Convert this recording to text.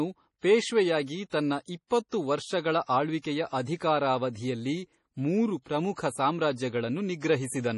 ಪೇಶ್ವೆಯಾಗಿ ತನ್ನ ಇಪ್ಪತ್ತು ವರ್ಷಗಳ ಆಳ್ವಿಕೆಯ ಅಧಿಕಾರಾವಧಿಯಲ್ಲಿ ಮೂರು ಪ್ರಮುಖ ಸಾಮ್ರಾಜ್ಯಗಳನ್ನು ನಿಗ್ರಹಿಸಿದನು.